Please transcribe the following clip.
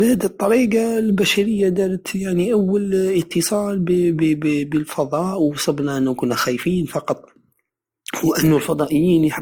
بهاد الطريقة البشرية دارت يعني اول اتصال ب ب- بالفضاء وصبنا انو كنا خايفين فقط وخو ان الفضائين يحبو